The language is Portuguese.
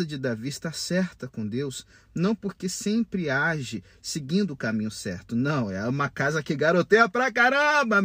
de Davi está certa com Deus, não porque sempre age seguindo o caminho certo. Não, é uma casa que garoteia pra caramba,